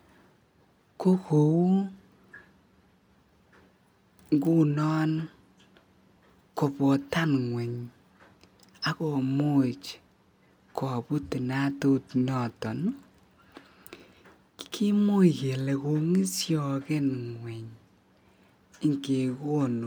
ko kouu ngunon kobotan ngweny ak komuch kobuut inatut noton iih kimuch kele kongisyogen ngweny keginu